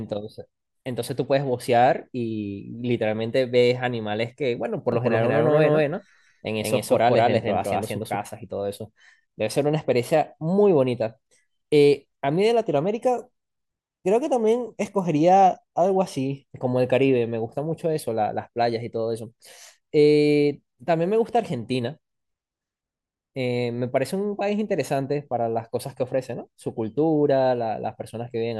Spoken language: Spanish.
Entonces, entonces tú puedes bucear y literalmente ves animales que, bueno, por lo general uno no ve, ¿no? en esos corales dentro, haciendo sus casas y todo eso. Debe ser una experiencia muy bonita. Eh, a mí de Latinoamérica, creo que también escogería algo así, como el Caribe. Me gusta mucho eso, la- las playas y todo eso. Eh, también me gusta Argentina. Eh, me parece un país interesante para las cosas que ofrece, ¿no? Su cultura, la- las personas que viven